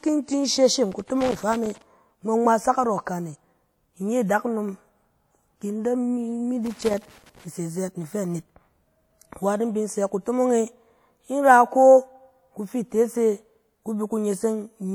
ki. in tin shesheng kutomong ifa me, ngma ngma sak arɔ ikan e. Inye adakunom, ke imi di cɛɛt i se zɛɛt ni fɛ anet. Wat in bi sɛ kutomong e, in ra ikɔng kufi itees e, ku bi ku neseng, imi